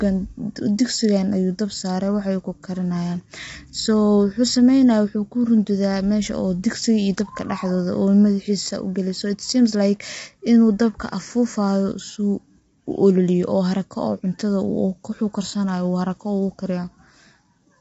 digsigan ayuu dab sarey, uu karinayaa, so muxu sameynaya, uu rundudaah meshaa oo digsiga iyo dawolka daxdodha uu madaxisa sas u galiye, it seems like in uu dabka afufayo, oo haraka cuntadha u karsanayo, si uu haraka u kario.